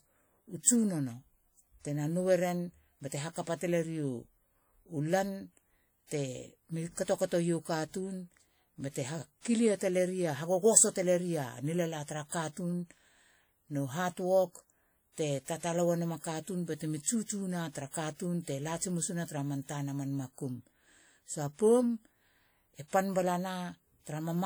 tsunono tena nou eren bate hakapa tale riu lan temi kotokoto wi u katun. bate hakilia taleria. hagogoso taleria nilala tara katun nu hatwok te tatal wanema katun batemi tsutsuna tara katun te la tsimusina tara man tana man makum. Hesitation. poum e pan balana tra